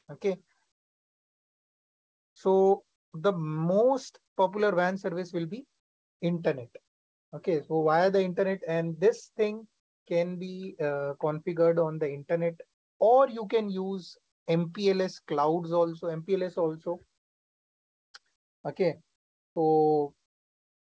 okay so the most popular WAN service will be internet okay so via the internet and this thing can be uh, configured on the internet or you can use MPLS clouds also, MPLS also. Okay, so